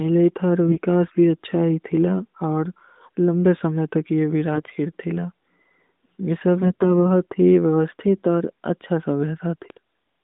ହେଲେ ଥାର ଵିକାସ ଭୀ ଅଚ୍ଛା ହୈ ଥିଲା। ଔର ଲଂବେ ସମଯ ତକ ଯେ ଭୀ ରାଜଖିର ଥିଲା। ଯେ ସୁଵଯତା ବହୁତ ଥୀ ଵିଵସ୍ଥିତ ଔର ଅଚ୍ଛା ସୁଵଯତା ଥିଲା।